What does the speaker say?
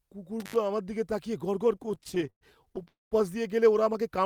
কুকুরগুলো আমার দিকে তাকিয়ে গরগর করছে। ওপাশ দিয়ে গেলে ওরা আমাকে